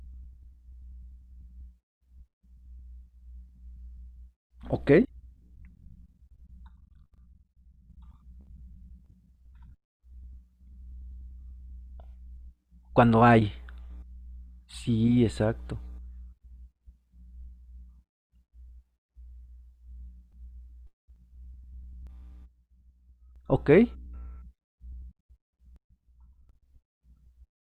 Ok. Cuando hay. Sí, exacto. Ok.